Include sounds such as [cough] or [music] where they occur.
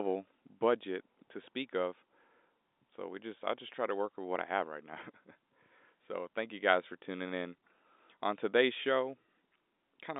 level budget to speak of. So, we just, I just try to work with what I have right now. [laughs] so, thank you guys for tuning in. On today's show, kind